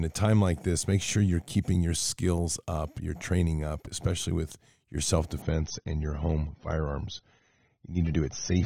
a time like this, make sure you're keeping your skills up, your training up, especially with your self defense and your home firearms. You need to do it